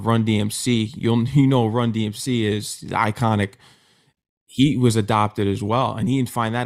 Run DMC. You'll you know Run DMC is iconic. He was adopted as well, and he didn't find that